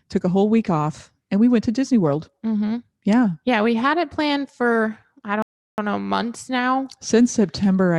took a whole week off and we went to Disney World. Mm-hmm. Yeah. Yeah, we had it planned for I don't know, months now. Since September,